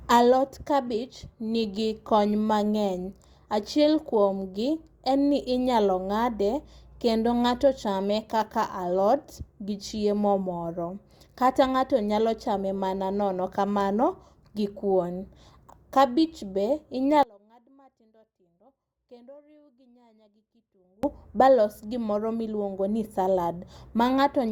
Alot kabich nigi kony mangény. Achiel kuom gi en ni inyalo ngáde kendo ngáto chame kaka alot gi chiemo moro. Kata ngáto nyalo chame mana nono kamano gi kuon. Kabich be inyalo ba los gima iluongo ni salad. Ma ngáto